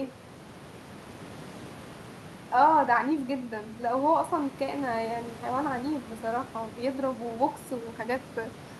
ايه اه ده عنيف جدا لا هو اصلا كائن يعني حيوان عنيف بصراحة وبيضرب وبوكس وحاجات